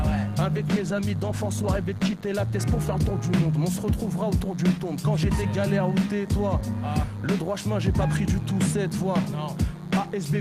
Ah Avec mes amis d'enfance on rêvait de quitter la thèse pour faire le tour du monde. on se retrouvera autour d'une tombe. Quand j'étais galère où t'es toi ah. Le droit chemin j'ai pas pris du tout cette voie. Non. ASB ah,